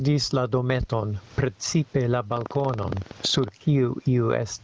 la dometon, precipe la balkonon, sur kiu iu